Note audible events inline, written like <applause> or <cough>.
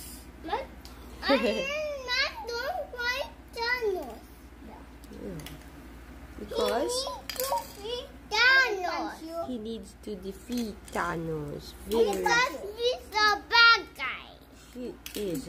But <laughs> I not don't like Thanos. Yeah. Because he needs to defeat Thanos. He needs to defeat Thanos. Very. He is